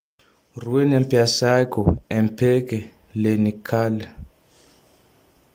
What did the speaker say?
Roy ny ampiasaiko: Impec, le Nickel.